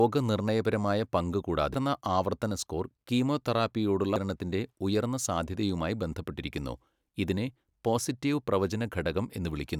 രോഗനിർണയപരമായ പങ്ക് കൂടാതെ, ഉയർന്ന ആവർത്തന സ്കോർ കീമോതെറാപ്പിയോടുള്ള പ്രതികരണത്തിന്റെ ഉയർന്ന സാധ്യതയുമായി ബന്ധപ്പെട്ടിരിക്കുന്നു, ഇതിനെ പോസിറ്റീവ് പ്രവചന ഘടകം എന്ന് വിളിക്കുന്നു.